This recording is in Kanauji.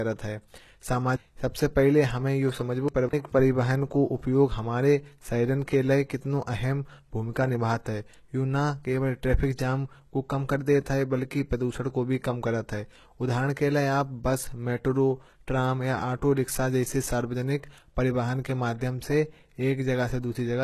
करत है। समाज सबसे पहले हमें यो समझबू पर एक परिवहन को उपयोग। हमारे सायरन के लिए कितना अहम भूमिका निभाता है। यून न केवल ट्रैफिक जाम को कम कर देता है बल्कि प्रदूषण को भी कम करत है। उदाहरण के लिए आप बस मेट्रो ड्रम या ऑटो रिक्शा। जैसे सार्वजनिक परिवहन के माध्यम से एक जगह से दूसरी जगह